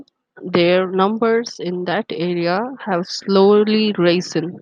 their numbers in that area have slowly risen.